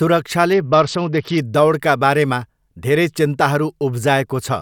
सुरक्षाले वर्षौँदेखि दौडका बारेमा धेरै चिन्ताहरू उब्जाएको छ।